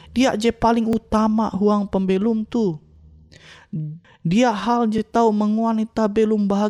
Dia je paling utama huang pembelum tu. Dia hal je tahu menguani belum